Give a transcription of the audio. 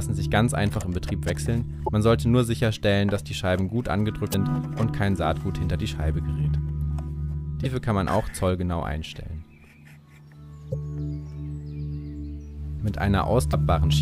lassen sich ganz einfach im Betrieb wechseln. Man sollte nur sicherstellen, dass die Scheiben gut angedrückt sind und kein Saatgut hinter die Scheibe gerät. kann man auch zollgenau einstellen. Mit einer ausklappbaren